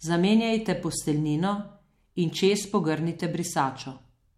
Zamenjajte posteljnino in čez pogrnite brisačo.